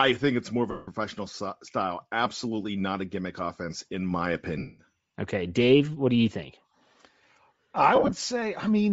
I think it's more of professional style. Absolutely not a gimmick offense, in my opinion. Okay, Dave, what do you think? I would say, I mean,